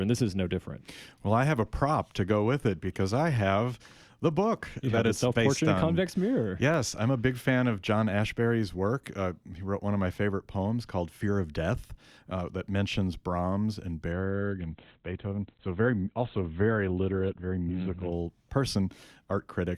and this is no different. Well, I have a prop to go with it because I have the book you that is based on. Convex Mirror. Yes, I'm a big fan of John Ashbery's work. Uh, he wrote one of my favorite poems called "Fear of Death," uh, that mentions Brahms and Berg and Beethoven. So very, also very literate, very mm-hmm. musical mm-hmm. person, art critic.